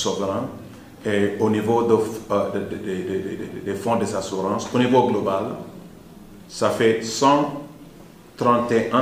souverains et au niveau euh, des de, fonds des assurances, au niveau global, ça fait 131